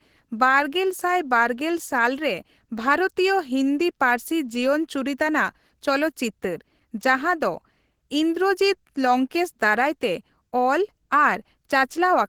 ᱵᱟᱨᱜᱮᱞ ᱥᱟᱭ ᱵᱟᱨᱜᱮᱞ ᱥᱟᱞ ᱨᱮ ᱵᱷᱟᱨᱚᱛᱤᱭᱚ ᱦᱤᱱᱫᱤ ᱯᱟᱹᱨᱥᱤ ᱡᱤᱭᱚᱱ ᱪᱩᱨᱤᱛ ᱟᱱᱟᱜ ᱪᱚᱞᱚᱛᱪᱤᱛᱟᱹᱨ ᱡᱟᱦᱟᱸ ᱫᱚ ᱤᱱᱫᱨᱚᱡᱤᱛ ᱞᱚᱝᱠᱮᱥ ᱫᱟᱨᱟᱭ ᱛᱮ ᱚᱞ ᱟᱨ ᱪᱟᱪᱟᱞᱟᱣ